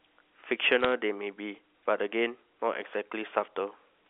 fictional they may be but again not exactly subtle